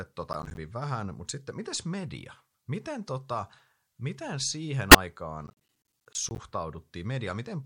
tota, on hyvin vähän. Mutta sitten, mites media? Miten, tota, miten siihen aikaan suhtauduttiin media, Miten